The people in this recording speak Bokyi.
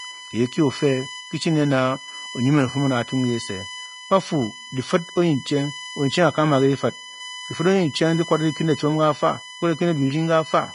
offe helchung ne nar oyenen ala tun kese karma he la pel lai pel ochi le kuwale le chom kafa le ba